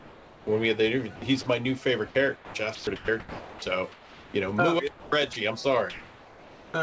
when we had the interview, he's my new favorite character, Jasper the Caretaker. So, you know, move oh, Reggie. I'm sorry.